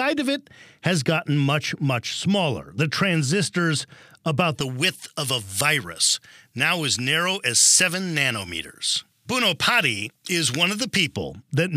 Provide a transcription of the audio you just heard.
of it has gotten much, much smaller. The transistors about the width of a virus, now as narrow as seven nanometers. Buno Pati is one of the people that